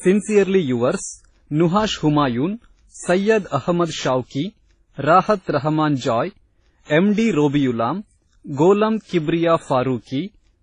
sincerely yours, Nuhash Humayun, Syed Ahmed Shawki, Rahat Rahman Joy, MD Robiulalam, Golam Kibria Farooqui,